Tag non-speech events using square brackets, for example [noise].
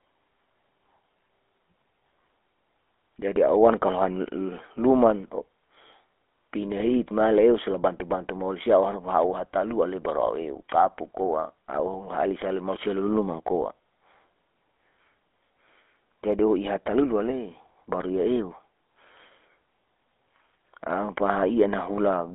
jadi a'u wan kalo hanluman oh pinahit maleus la bantu bantu molusia a'u hatalua a'u lebaru a'u kapo koa a'u halisa le malusia lulumang koa, [hesitation] jadi oh ihatalulu ale baru ia e'u [unintelligible] ian nahula